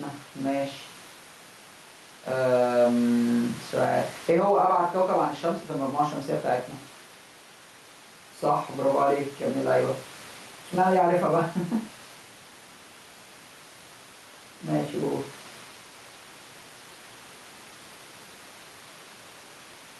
انا ماشي أم... مش عارف. ايه هو ابعد كوكب عن الشمس في المجموعه الشمسيه بتاعتنا صح برافو عليك يا ابن اللعيبه مش معنى دي عارفها بقى ماشي قول